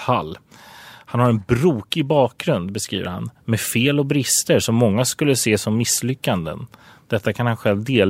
metall. Han har en brokig bakgrund, beskriver han, med fel och brister som många skulle se som misslyckanden. Detta kan han själv